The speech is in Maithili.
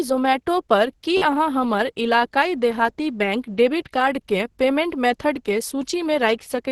जोमैटो पर की अहाँ हमर इलाक़ाई देहाती बैंक डेबिट कर्ड केँ पेमेंट मेथड के सूचीमे राखि सकैत